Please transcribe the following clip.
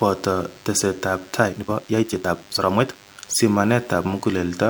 boto tesetab tai nebo yaitietab soromwet, simanetab muguleldo